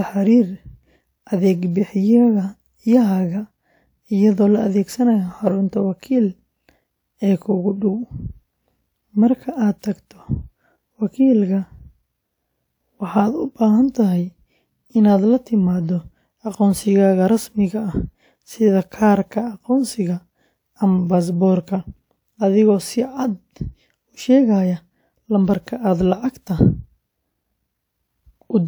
xiriir adeeg bixiyahaaga iyadoo la adeegsanayo xarunta wakiil ee kuugu dhow. Marka aad tagto wakiilka, waxaad u baahan tahay inaad la timaado aqoonsigaaga rasmiga ah sida kaarka aqoonsiga ama baasaboorka, adigoo si cad u sheegaya lambarka aad lacagta u